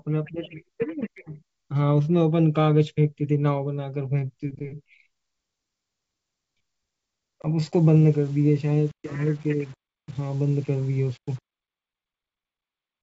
अपना अपने हाँ उसमें अपन कागज फेंकते थे नाव बनाकर फेंकते थे अब उसको बंद कर दिए शायद क्या है कि हाँ बंद कर दिए उसको